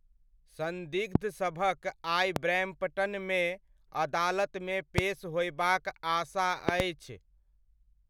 सन्दिग्धसभक आइ ब्रैम्पटनमे अदालतमे पेश होयबाक आशा अछि।